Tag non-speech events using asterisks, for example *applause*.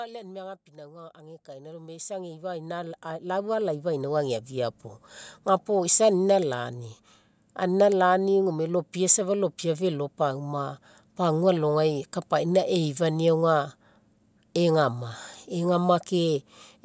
lai aunimai agapinauga agekaina, gome *hesitation* lau alaifa ainau ageafia puo. Ga puo isa anina lani, anina lani gome lopia isa lopia felo pauma, pagua logai kapaina eifania auga egama. Egama ke